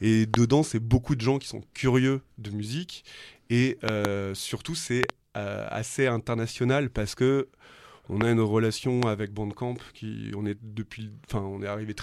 et dedans, c'est beaucoup de gens qui sont curieux de musique. Et surtout, c'est assez international parce que on a une relation avec Bandcamp qui on est depuis enfin on est arrivé